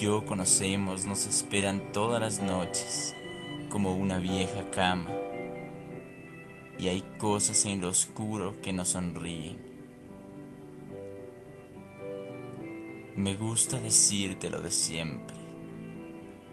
yo conocemos nos esperan todas las noches como una vieja cama. Y hay cosas en lo oscuro que nos sonríen Me gusta decirte lo de siempre,